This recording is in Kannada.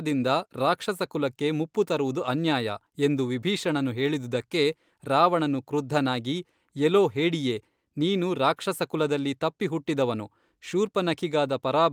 ಹಠದಿಂದ ರಾಕ್ಷಸ ಕುಲಕ್ಕೆ ಮುಪ್ಪು ತರುವುದು ಅನ್ಯಾಯ, ಎಂದು ವಿಭೀಷಣನು ಹೇಳಿದುದಕ್ಕೆ ರಾವಣನು ಕೃದ್ಧನಾಗಿ, ಎಲೋ ಹೇಡಿಯೇ ನೀನು ರಾಕ್ಷಸಕುಲದಲ್ಲಿ ತಪ್ಪಿ ಹುಟ್ಟಿದವನು, ಶೂರ್ಪನಖಿಗಾದ